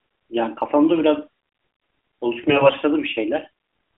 yani kafamda biraz oluşmaya başladı bir şeyler.